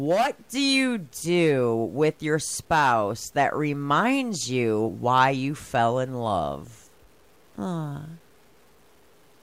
What do you do with your spouse that reminds you why you fell in love? Ah.